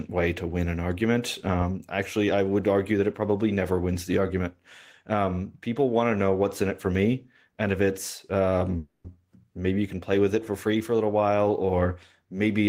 way to win an argument. Um, actually, I would argue that it probably never wins the argument. Um, people want to know what's in it for me. And if it's, um, maybe you can play with it for free for a little while, or maybe